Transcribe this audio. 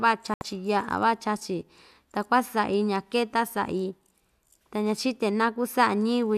va'a chachi ya'a va'a chachi ta ku'a sa'i ñaketa sa'i ta ñachite naku sa'a ñɨvɨ